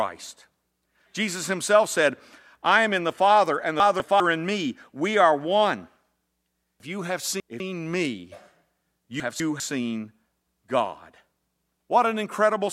Christ. Jesus himself said, I am in the Father, and the Father in me. We are one. If you have seen me, you have seen God. What an incredible